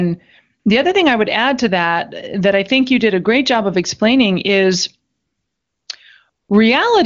and the other thing i would add to that that i think you did a great job of explaining is reality